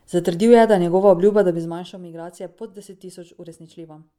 Zatrdil je, da je njegova obljuba, da bi zmanjšal migracije pod deset tisoč, uresničljiva.